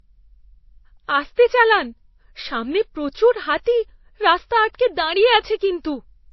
আস্তে চালান। সামনে প্রচুর হাতি রাস্তা আটকে দাঁড়িয়ে আছে কিন্তু।